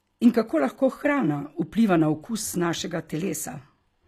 In kako lahko hrana vpliva na okus našega telesa?